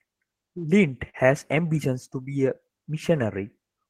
Lind has ambitions to be a missionary,